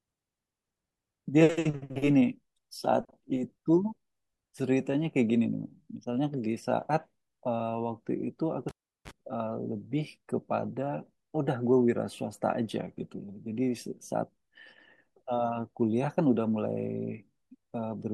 Dia gini, saat itu ceritanya kayak gini nih. Misalnya di saat eh, waktu itu aku eh, lebih kepada, udah gue wira swasta aja gitu. Jadi se- saat eh, kuliah kan udah mulai eh,